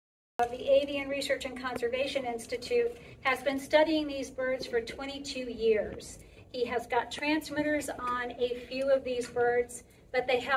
of the Avian Research and Conservation Institute has been studying these birds for 22 years. He has got transmitters on a few of these birds, but they have